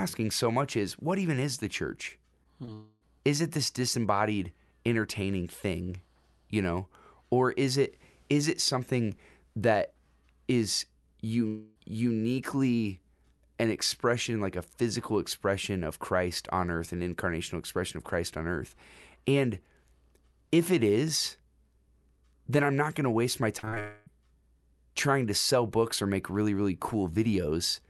asking so much is, what even is the church? Hmm. Is it this disembodied, entertaining thing, you know, or is it is it something that is un- uniquely an expression, like a physical expression of Christ on earth, an incarnational expression of Christ on earth. And if it is, then I'm not going to waste my time trying to sell books or make really, really cool videos